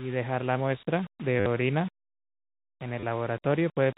dejar la muestra de orina en el laboratorio. Puede